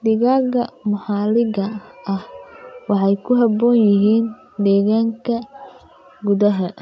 Digaagga maxalliga ah waxay ku habboon yihiin deegaanka gudaha.